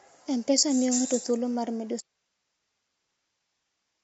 M-Pesa miyo ng'ato thuolo mar medo